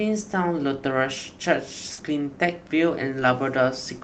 Queenstown Lutheran Church CleanTech View and Labrador Secret